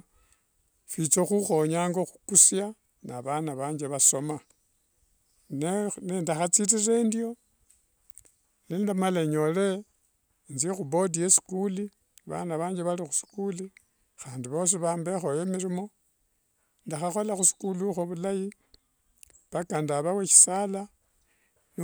phithokhukhonyanga khukusia avana vange vasoma ndakhathirira endio ndakhamala nyore nzie khuboard yeschool vana vange vari khusichool khandi vosi vambekhoyo mirimo ndakhakhola khusichool okho vulai ni mirimo ndakhakhola khusichool okho vulai mpaka ndava wesisala ni